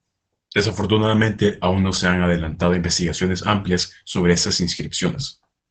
Desafortunadamente aún no se han adelantado investigaciones amplias sobre estas inscripciones.